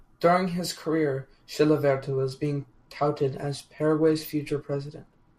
During his career, Chilavert was being touted as Paraguay's future president.